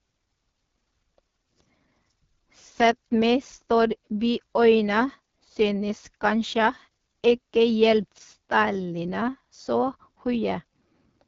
Sett med storbyøyne synes kanskje ikke gjeldstallene så høye.